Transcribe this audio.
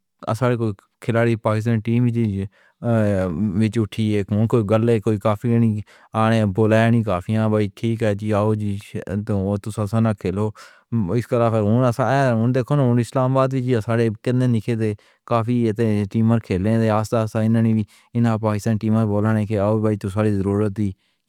سارے کچھ کھلاڑی پاکستانی ٹیمیں آہ میں اٹھیں گے۔ کوئی گالاں کوئی؟ کافی نہیں بولے گیا۔ کافی بھائی ٹھیک ہے جی۔ آو جی، تو ساسا نہ کھیلو، ماس کرا سکتا ہے۔ اِسے دیکھنا اسلام آباد کی طرح قریب نہیں تھے۔ کافی ٹیمر کھیلنے دے آس پاس۔ انہوں نے بھی انہیں پاکستانی ٹیمیں بولنا۔ کہ آؤ بھائی، تُسیاں ضرورت تھی